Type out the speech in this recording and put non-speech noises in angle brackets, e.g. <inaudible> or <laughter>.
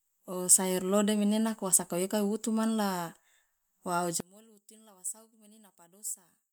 Osayor lode mene nako wa sakai oka iwuwutu man la <hesitation> wa ojomoli wutu ino la wasauku mene ina padosa